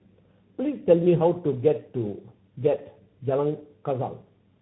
please tell me how to get to get Jalan Kasau